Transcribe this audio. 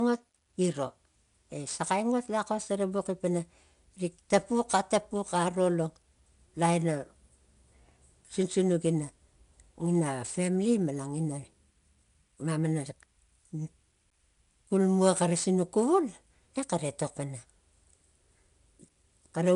ngot gi ro e saxai ngot laxos xara bux i pana rik tapux atapux aro lo laina sin sinuk ina ngina femili malan ngina mamana xulmua xara sinuk xuvule xara etok pana xara